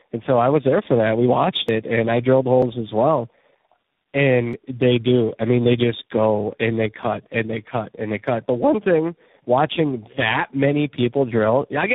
and so I was there for that. We watched it and I drilled holes as well. And they do. I mean, they just go and they cut and they cut and they cut. But one thing, watching that many people drill, I